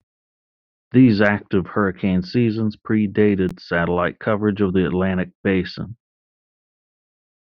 These active hurricane seasons predated satellite coverage of the Atlantic basin.